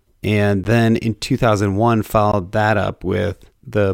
And then in 2001, followed that up with the